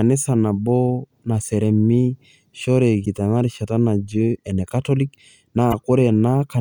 kanisa nabo naseremishoreki tenarishata naji enecatholic naa ore ena